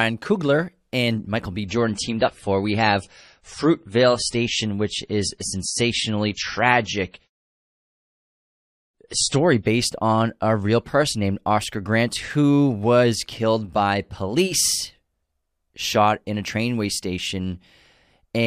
Ryan Coogler and Michael B. Jordan teamed up for. We have Fruitvale Station, which is a sensationally tragic story based on a real person named Oscar Grant who was killed by police, shot in a trainway station.